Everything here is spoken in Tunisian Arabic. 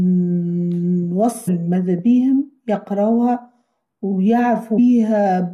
ونوصي ماذا بيهم يقرواها ويعرفوا فيها